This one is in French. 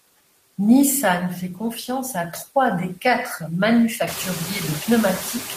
Nissan fait confiance à trois des quatre manufacturiers de pneumatiques